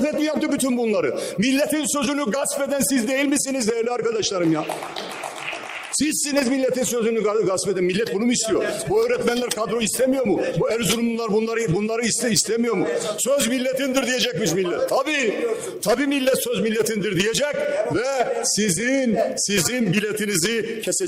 mi yaptı bütün bunları? Milletin sözünü gasp eden siz değil misiniz değerli arkadaşlarım ya? Sizsiniz milletin sözünü gasp eden. Millet bunu mu istiyor? Bu öğretmenler kadro istemiyor mu? Bu Erzurumlular bunları bunları iste istemiyor mu? Söz milletindir diyecekmiş millet. Tabii. Tabii millet söz milletindir diyecek ve sizin sizin biletinizi